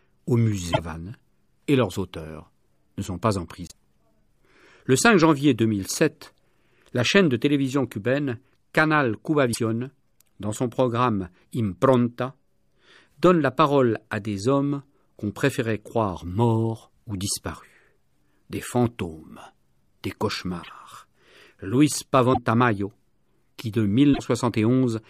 au musée Havane et leurs auteurs ne sont pas en prison. Le 5 janvier 2007, la chaîne de télévision cubaine Canal Cubavision, dans son programme Impronta, donne la parole à des hommes qu'on préférait croire morts ou disparus. Des fantômes, des cauchemars. Luis Pavon Tamayo, qui de 1971